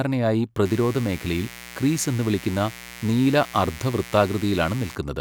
സാധാരണയായി പ്രതിരോധ മേഖലയിൽ ക്രീസ് എന്ന് വിളിക്കുന്ന നീല, അർദ്ധ വൃത്താകൃതിയിലാണ് നിൽക്കുന്നത്.